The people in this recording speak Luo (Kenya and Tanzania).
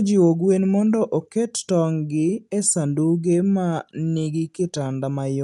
jiwo gwen mondo oket tong'gi e sanduge ma nigi kitanda ma